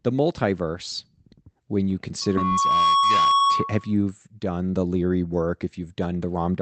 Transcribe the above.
the multiverse when you consider lens of, yeah, t- you've done the Leary work, if you've done the Ram